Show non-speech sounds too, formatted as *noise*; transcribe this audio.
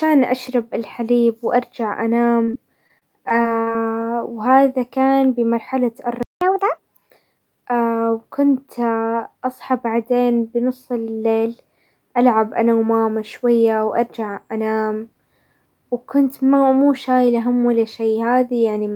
عشان اشرب الحليب وارجع انام، *hesitation* وهذا كان بمرحلة الروضة، *hesitation* وكنت *hesitation* اصحى بعدين بنص الليل العب انا وماما شوية وارجع انام، وكنت مو شايلة هم ولا شي. هذي يعني